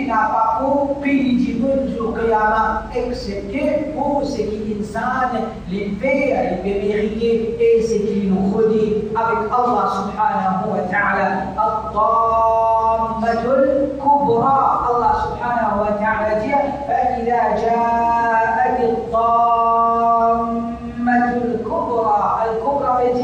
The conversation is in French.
paku papu piji منذ qiyama excepté pour ce qui insan les fait les mériter et ce qui nous redit avec Allah subhanahu wa ta'ala الطامة الكبرى الله سبحانه وتعالى dit فإذا جاءت الطامة الكبرى الكبرى veut